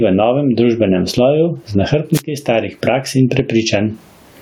v novem družbenem sloju, z nahrbtniki starih praks in prepričanj.